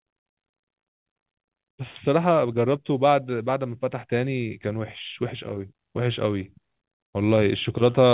بس الصراحة جربته بعد بعد ما فتح تاني كان وحش وحش قوي وحش قوي والله الشوكولاتة